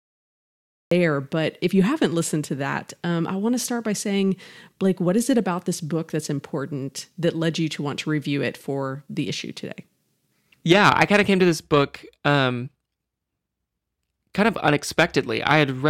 more there. But if you haven't listened to that, um, I want to start by saying, Blake, what is it about this book that's important that led you to want to review it for the issue today? Yeah, I kind of came to this book um, kind of unexpectedly. I had